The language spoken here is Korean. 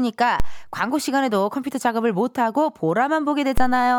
춤추니까 광고 시간에도 컴퓨터 작업을 못하고 보라만 보게 되잖아요